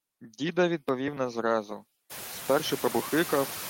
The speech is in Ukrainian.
Дідо відповів не зразу. Спершу побухикав,